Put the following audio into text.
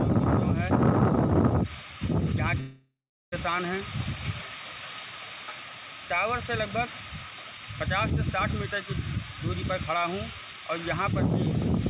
क्यों है यहाँ परेशान हैं टावर से लगभग 50 से 60 मीटर की दूरी पर खड़ा हूँ और यहाँ पर भी